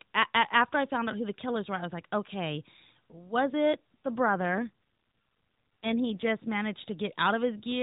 a- a- after I found out who the killers were, I was like, okay, was it the brother? And he just managed to get out of his